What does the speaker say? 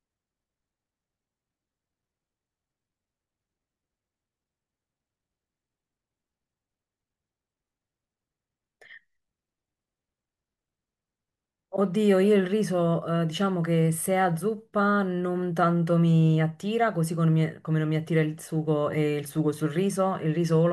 Oddio, io il riso, eh, diciamo che se è a zuppa non tanto mi attira, così come, mi- come non mi attira il sugo e il sugo sul riso, il riso o lo